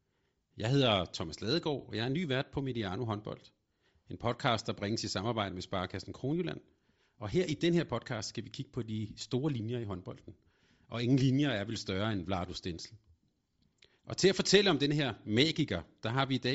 Jeg hedder Thomas Ladegaard, og jeg er ny vært på Mediano Håndbold. En podcast, der bringes i samarbejde med Sparkassen Kronjylland. Og her i den her podcast skal vi kigge på de store linjer i håndbolden. Og ingen linjer er vel større end Vlado Stenzel. Og til at fortælle om den her magiker, der har vi i dag